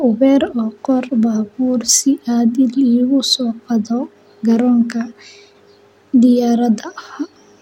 uber oo qor baabuur si aad iigu soo qaado garoonka diyaaradaha